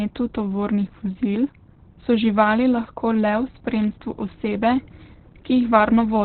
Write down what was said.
prometu tovornih vozil, so živali lahko le v spremstvu osebe, ki jih varno